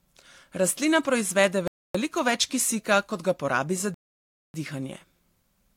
Rastlina proizvede veliko več kisika, kot ga porabi za dihanje.